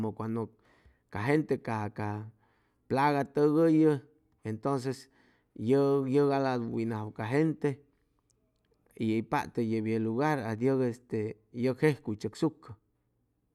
cuando ca gente caja ca plaga tʉgʉyʉ entʉnces yʉg yʉgaladu winajwʉ ca gente y hʉy patʉ yep ye lugar adyʉg este yʉg jejcuy tzʉcsucʉ